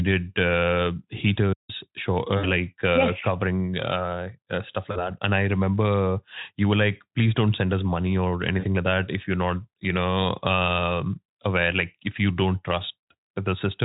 needed uh, heaters, show, uh, like uh, yes. covering uh, uh, stuff like And I remember you were like, please don't send us money or anything like that if you're not, you know, um, aware. Like, if you don't trust the system,